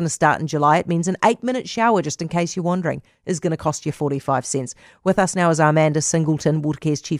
to start in July. It means an eight minute shower, just in case you're wondering, is going to cost you 45 cents. With us now is Amanda Singleton, Watercare's Chief